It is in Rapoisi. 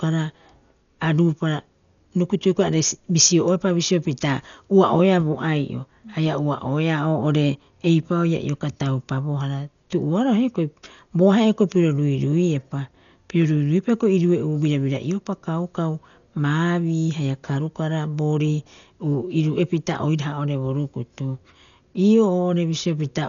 oo'ore eipa'oo ia ioka taupabohara. Tu'uoaroha hioko'i, bo ahe'a hioko'i piro ruiruiepa, roiraba karukara a ruupara rukutu are bisio'oepa bisio pita au'oeea bo ai'o haia ua'opiro ruiruiepa hioko'i irue'uu birabira'ioupa kaukau, baabii haia karukara boorii iru'epita oiraha oo'ore bo rukutu. Ii'oo oo'ore bisio pita